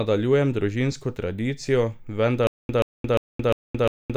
nadaljujem družinsko tradicijo, vendar